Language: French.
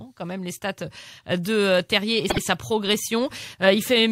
quand même les stats euh, de euh, Terrier et sa progression. il fait